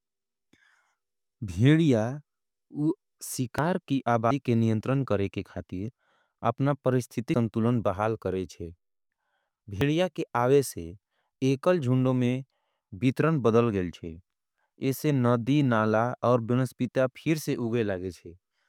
भेडिया, वो सिकार की आबादी के नियंत्रन करे के खातीर, अपना परिस्थितिक संतुलन बहाल करेचे। भेडिया के आवे से, एकल जुन्डो में बीत्रन बदल गेल चे। इसे नदी, नाला और बिनस्पित्या फिर से उगे लगेचे।